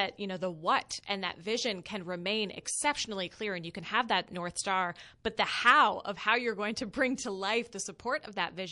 that, you know, the what and that vision can remain exceptionally clear and you can have that North Star, but the how of how you're going to bring to life the support of that